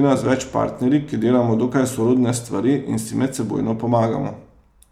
z več partnerji, ki delamo dokaj sorodne stvari in si medsebojno pomagamo.